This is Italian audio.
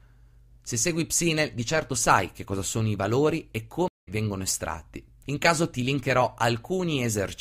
Se segui Psinel, di certo sai che cosa sono i valori e come vengono estratti. In caso ti linkerò alcuni esercizi.